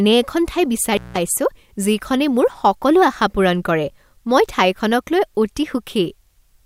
এনে এখন ঠাই বিচাৰি পাইছো যিখনে মোৰ সকলো আশা পূৰণ কৰে, মই ঠাইখনক লৈ অতি সুখী।